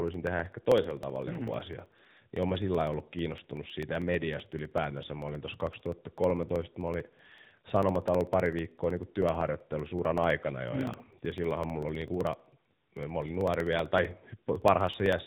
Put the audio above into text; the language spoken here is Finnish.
haluaisin tehdä ehkä toisella tavalla mm. jonkun asia. Niin olen mä sillä ollut kiinnostunut siitä ja mediasta ylipäätänsä. Mä olin tuossa 2013, mä olin Sanomatalolla pari viikkoa niin työharjoittelu suuran aikana jo mm. ja, ja silloinhan mulla oli niin ura mä olin nuori vielä, tai parhaassa iässä